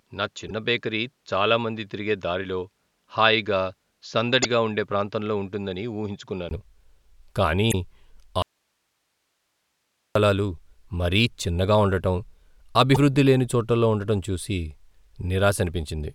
నా చిన్న బేకరీ చాలా మంది తిరిగే దారిలో, హాయిగా, సందడిగా ఉండే ప్రాంతంలో ఉంటుందని ఊహించుకున్నాను, కానీ స్థాలాలు మరీ చిన్నగా ఉండటం, అభివృద్ధి లేని చోట్లలో ఉండటం చూసి నిరాశనిపించింది.